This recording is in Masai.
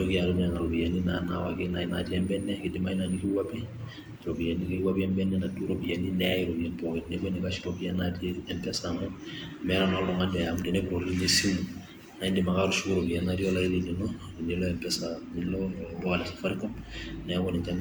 atum Nena ropiyiani naawaki natii ebene, ebaki newuapari nikiyai enaduo ropiyiani natii ebene neaku enaikash iropiyiani Mpsa amu meeta naa oltung'ani oya amu tenepurrori ninye esimu, naa iidim ake atushuku iropiyiani natii olaini lino, tinilo Mpsa olduka le safaricom neaku ninche